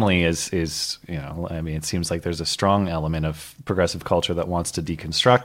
is is you know I mean it seems like there's a strong element of progressive culture that wants to deconstruct